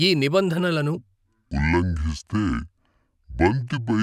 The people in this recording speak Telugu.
ఈ నిబంధనలను ఉల్లంఘిస్తే బంతిపై